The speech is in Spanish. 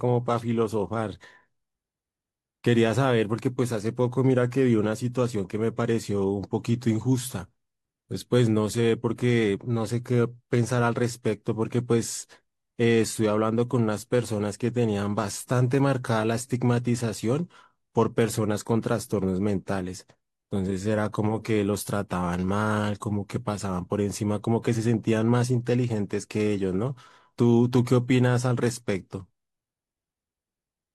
como para filosofar. Quería saber porque pues hace poco mira que vi una situación que me pareció un poquito injusta. Pues, pues no sé porque no sé qué pensar al respecto, porque pues eh, estuve hablando con unas personas que tenían bastante marcada la estigmatización por personas con trastornos mentales. Entonces era como que los trataban mal, como que pasaban por encima, como que se sentían más inteligentes que ellos, ¿no? ¿Tú, tú qué opinas al respecto?